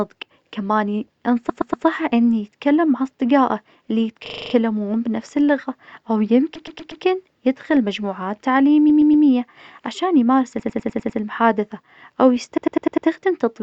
كمان ي- أنصحه إن يتكلم مع اصدقائه اللي يتكلمون بنفس اللغة, أويمكن يدخل مجموعات تعليمية, عشان يمارس المحادثة, أو يستخدم